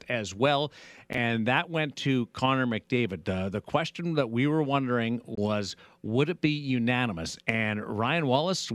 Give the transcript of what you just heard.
as well, and that went to Connor McDavid. Uh, the question that we were wondering was would it be unanimous? And Ryan Wallace,